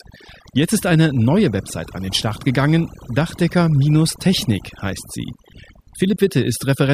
Jetzt ist eine neue Website an den Start gegangen. Dachdecker-Technik heißt sie. Philipp Witte ist Referent